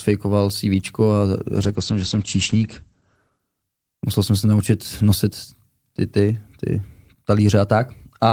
sfejkoval CV a řekl jsem, že jsem číšník. Musel jsem se naučit nosit ty, ty, ty talíře a tak,